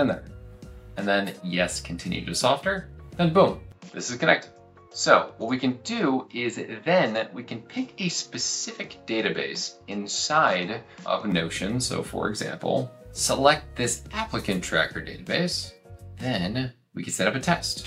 in there. And then yes, continue to Softr. Then boom, this is connected. So what we can do is then we can pick a specific database inside of Notion. So for example, select this applicant tracker database, then we can set up a test.